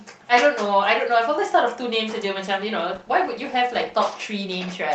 I don't know I don't know I follow these type of two names aje you know why would you have like top three names